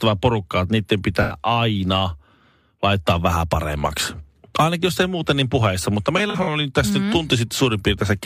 porukkaa, että niiden pitää aina laittaa vähän paremmaksi. Ainakin jos ei muuten niin puheissa, mutta meillähän oli tästä mm-hmm. tunti sitten suurin piirtein, sä